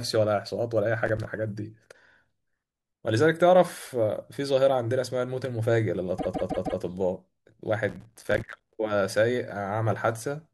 ولا احصاءات ولا اي حاجه من الحاجات دي ولذلك تعرف آه، في ظاهره عندنا اسمها الموت المفاجئ للاطباء واحد فجأة هو سايق عمل حادثة